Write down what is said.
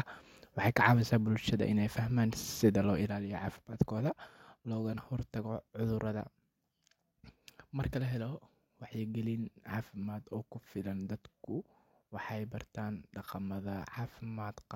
waxay ka caawisaa bulshada in ay fahmaan sida loo ilaaliyo caafimaadkooda, loogana hortago cudurrada. Marka la helo wacyigelin caafimaad oo ku filan, dadku waxay bartaan dhaqamada caafimaad